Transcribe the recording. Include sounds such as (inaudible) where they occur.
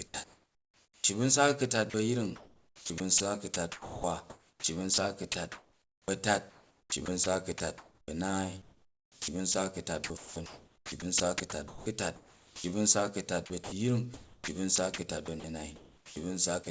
a̱kutat cci bu̱ nswak a̱kntat bu̱ ayring, (unintelligible) cci bu̱ nswak a̱kutat bu̱ atat cci bu̱ nswak a̱kutat bu̱ a̱naai, cci bu̱ nswak a̱kutat bu̱ a̱pffon, cci bu̱ nswak a̱kutat bu̱ a̱kutat, cci bu̱ nswak a̱kutat bu̱ a̱tuyring cci bu̱ nswak a̱kutat bu̱ a̱mani, cci bu̱ nswak